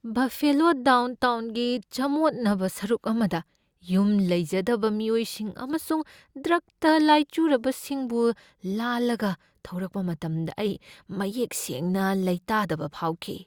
Buffalo ꯗꯥꯎꯟꯇꯥꯎꯟꯒꯤ ꯆꯃꯣꯠꯅꯕ ꯁꯔꯨꯛ ꯑꯃꯗ ꯌꯨꯝ ꯂꯩꯖꯗꯕ ꯃꯤꯑꯣꯏꯁꯤꯡ ꯑꯃꯁꯨꯡ ꯗ꯭ꯔꯒꯇ ꯂꯥꯏꯆꯨꯔꯕꯁꯤꯡꯕꯨ ꯂꯥꯜꯂꯒ ꯊꯧꯔꯛꯄ ꯃꯇꯝꯗ ꯑꯩ ꯃꯌꯦꯛ ꯁꯦꯡꯅ ꯂꯩꯇꯥꯗꯕ ꯐꯥꯎꯈꯤ꯫